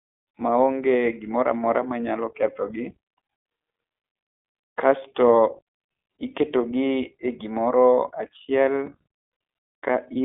ma onge gi moro amora ma nyalo ketho gi kasto iketo gi e gi moro achiel ka